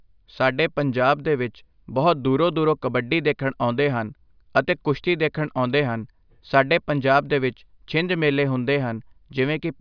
ਸਾਡੇ ਪੰਜਾਬ ਦੇ ਵਿੱਚ ਬਹੁਤ ਦੂਰੋਂ ਦੂਰੋਂ ਕਬੱਡੀ ਦੇਖਣ ਆਉਂਦੇ ਹਨ ਅਤੇ ਕੁਸ਼ਤੀ ਦੇਖਣ ਆਉਂਦੇ ਹਨ ਸਾਡੇ ਪੰਜਾਬ ਦੇ ਵਿੱਚ ਛਿੰਝ ਮੇਲੇ ਹੁੰਦੇ ਹਨ ਜਿਵੇਂ ਕਿ